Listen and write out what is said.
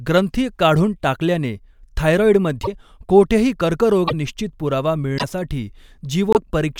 ग्रंथी काढून टाकल्याने थायरॉईडमध्ये कोठेही कर्करोगाचा निश्चित पुरावा मिळण्यासाठी जीवोतक परीक्षा